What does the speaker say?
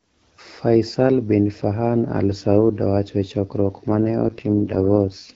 Faisal Bin Farhan al Saud owacho e chokruok ma ne otim Davos